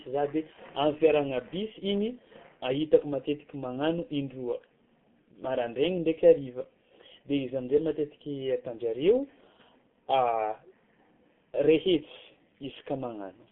za de am'firarahagna bus igny a hitako matetiky magnano indroa, maraindrainy ndraiky hariva de izy am'zay matetiky atan-jareo ray hetsy isaka magnano.